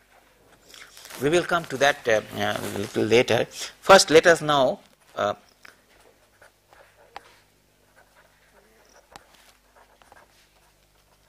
We will come to that a uh, little uh, later. First, let us now uh,